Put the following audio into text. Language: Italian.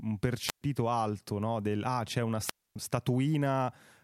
un percepito alto, no? Del, ah, c'è una statuina